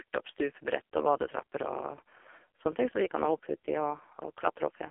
opp stupebrett og badetrapper og sånne ting, så det gikk an å hoppe uti og og klatre opp igjen.